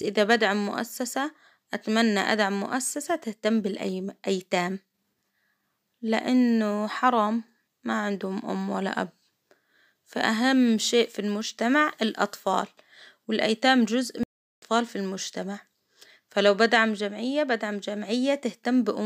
إذا بدعم مؤسسة أتمنى أدعم مؤسسة تهتم بالأيم- أيتام، لإنه حرام ما عندهم أم ولا أب، فأهم شيء في المجتمع الأطفال، والأيتام جزء الأطفال في المجتمع، فلو بدعم جمعية بدعم جمعية تهتم